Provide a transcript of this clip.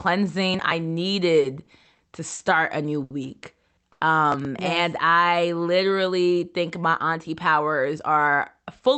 cleansing i needed to start a new week um yes. and i literally think my auntie powers are fully